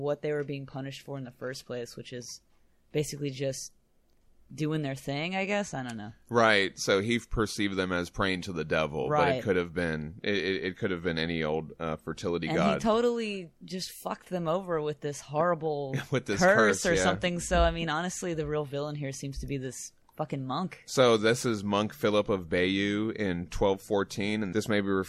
what they were being punished for in the first place which is basically just doing their thing, I guess. I don't know. Right. So he perceived them as praying to the devil, right. but it could have been it, it could have been any old uh, fertility and god. He totally just fucked them over with this horrible with this curse, curse or yeah. something. So I mean, honestly, the real villain here seems to be this fucking monk. So this is Monk Philip of Bayeux in 1214, and this may be